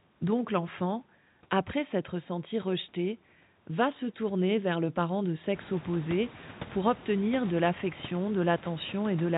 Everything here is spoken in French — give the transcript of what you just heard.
Donc l'enfant, après s'être senti rejeté, va se tourner vers le parent de sexe opposé pour obtenir de l'affection, de l'attention et de